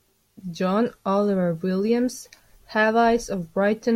John Oliver Willyams Haweis of Brighton,